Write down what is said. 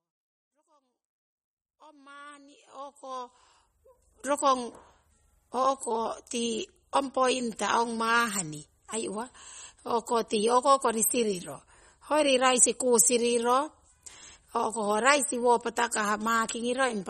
ong. rokong mahni ong pointer ti o'ko kori siriro hoyori raisi kuu siriro ho raisi wo patakah maakingiro impa